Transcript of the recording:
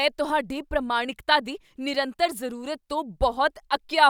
ਤੁਹਾਡੀ ਪ੍ਰਮਾਣਿਕਤਾ ਦੀ ਨਿਰੰਤਰ ਜ਼ਰੂਰਤ ਤੋਂ ਬਹੁਤ ਅੱਕਿਆ